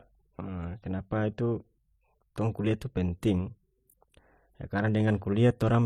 kenapa itu tong kuliah itu penting ya karena dengan kuliah torang